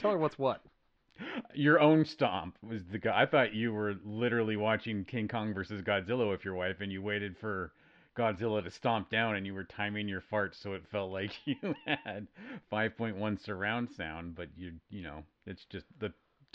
tell her what's what. Your own stomp was the guy. I thought you were literally watching King Kong versus Godzilla with your wife, and you waited for Godzilla to stomp down, and you were timing your farts so it felt like you had 5.1 surround sound. But you, you know, it's just the